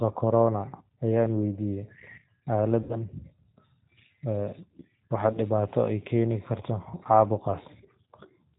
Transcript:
corona ayan weydiye aaladan ee waxaa dibata ay keni karto cabuqas,